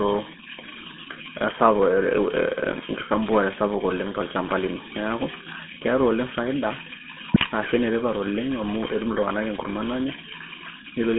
esapuk enkisambuare sapuk oleng tolchamba lino neeku keeta oleng faida aashu enetipat oleng amu etum iltung'anak enkurma nanya nitoki